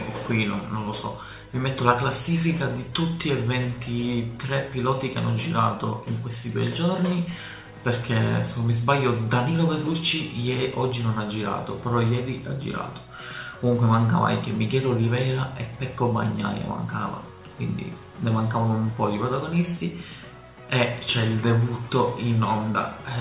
qui no, non lo so, vi metto la classifica di tutti e 23 piloti che hanno girato in questi due giorni perché se non mi sbaglio Danilo Petrucci oggi non ha girato, però ieri ha girato. Comunque mancava anche Michele Oliveira e Pecco Bagnaia mancava, quindi ne mancavano un po' di protagonisti e c'è il debutto in onda, eh,